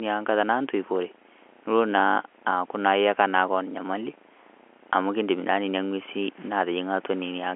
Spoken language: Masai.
inia anka tanaa ntoipore, nilo naa aaku iyeka naa koon inyamali, amu kiindim naa nenia nguesi naating'a atua nena